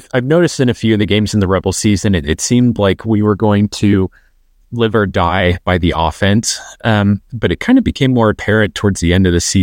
I've noticed in a few of the games in the Rebel season, it, it seemed like we were going to live or die by the offense. Um, but it kind of became more apparent towards the end of the